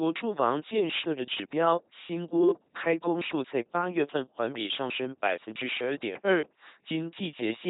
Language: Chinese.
国住房建设的指标新屋开工数在八月份环比上升百分之十二点二，经季节性